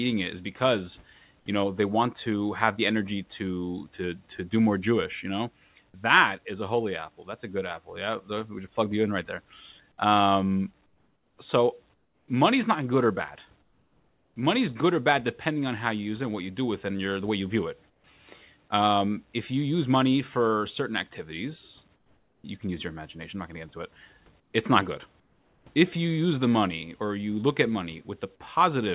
eating it is because you know they want to have the energy to to to do more jewish you know that is a holy apple that's a good apple yeah we just plugged you in right there um, so money's not good or bad money's good or bad depending on how you use it and what you do with it and your the way you view it um, if you use money for certain activities you can use your imagination i'm not going to get into it it's not good if you use the money or you look at money with the positive